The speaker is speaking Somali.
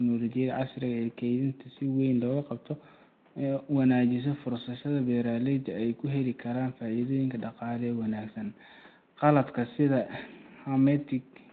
tiknoolajiyada casriga ah ee kaydinta ay si weyn u wanaajiso fursadaha beeraleydu ay ku heli karaan faa’iido dhaqaale oo wanaagsan. Qalabka sida hermetic